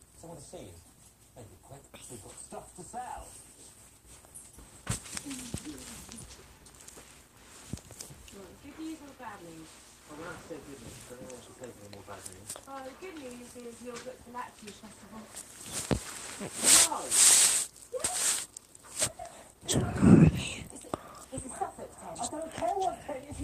Someone to see you. Make it quick. We've got stuff to sell. Right, good news or bad news? Well, when I say good news, I don't want to take any more bad news. Oh, the good news is you will get for that Latitude Festival. no! Yes! is it, is it Sussex, Ted? I don't care what, Ted. It's